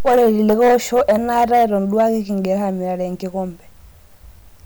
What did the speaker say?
Ore telikai osho enaata eton duake kingira amirare enkikombe